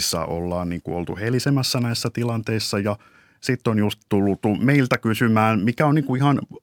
ollaan niin kuin oltu helisemässä näissä tilanteissa ja – sitten on just tullut meiltä kysymään, mikä on niin kuin ihan